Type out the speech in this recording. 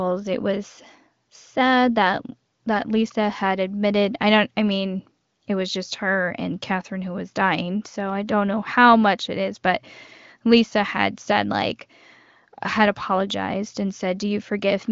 it was said that that Lisa had admitted. I don't. I mean, it was just her and Catherine who was dying. So I don't know how much it is, but Lisa had said, like, had apologized and said, Do you forgive